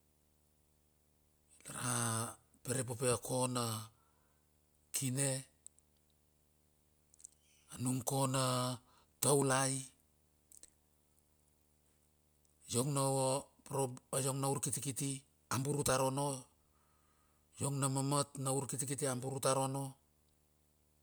lar a perepope a kono kine. Anung kona taulai iong na prob iong na urkiti a burutarono, iong namamiat na urkitikiti a burutaono,